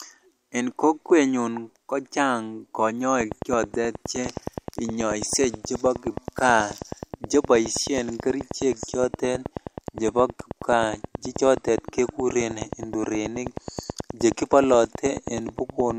En kokwenyun kochhang konyok choton che inyose chhebo kipkaa cheboishen kerichek chotet chebo kipkaa chhe chotet kekurn indorenik chhe chotet kekuren indorenik chekibolotee imen bukonok